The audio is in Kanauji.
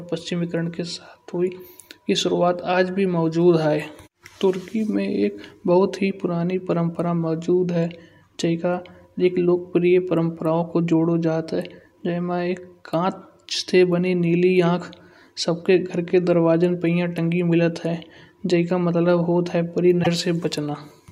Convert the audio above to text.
और पश्चिमीकरण के साथ हुई की शुरूआत आज भी मौजूद है। टर्की में एक बहुत ही पुरानी परंपरा मौजूद है। जे का एक लोकप्रिय परंपरा को जोड़ो जाता है। जे मा एक कांच से बनी नीली आंख। सबके घर के दरवाजे पर तंगी मिलत है। जे का मतलब होता है बुरी नजर से बचना।